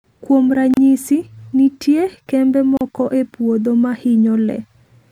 Kuom ranyisi, nitie kembe moko e puodho ma hinyo le.